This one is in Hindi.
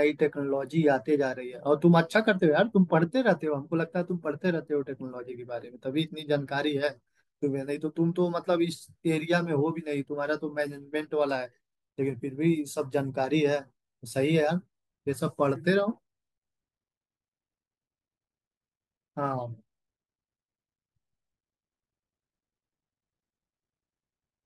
नई टेक्नोलॉजी आते जा रही है और तुम अच्छा करते हो यार तुम पढ़ते रहते हो हमको लगता है तुम पढ़ते रहते हो टेक्नोलॉजी के बारे में तभी इतनी जानकारी है तुम्हें नहीं तो तुम तो मतलब इस एरिया में हो भी नहीं तुम्हारा तो मैनेजमेंट वाला है लेकिन फिर भी सब जानकारी है सही है यार ये सब पढ़ते रहो हाँ